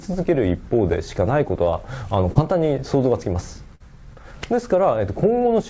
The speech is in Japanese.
続ける一方でしかないことはあの簡単に想像がつきます。ですから、えっと、今後の